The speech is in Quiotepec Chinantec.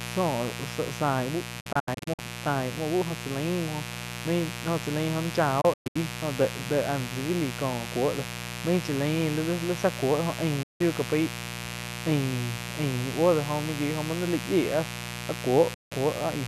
zóh sain búh tain muoh tain muoh bi jo cha lain muoh maojn jo chalain jo chao aih jo deh antes gi laih cóh cuoh déh main cha lain li-li tsá cuoh oh ain shiu cá paih. Ain ni buoh de joh main naih yieh áh-áh cuo-cuo áh aih